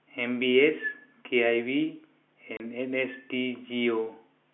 M B S K I V and N S D G O